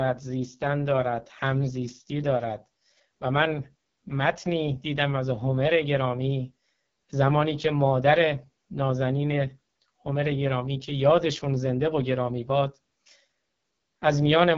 زیستن دارد همزیستی دارد و من متنی دیدم از هومر گرامی زمانی که مادر نازنین هومر گرامی که یادشون زنده و گرامی باد از میان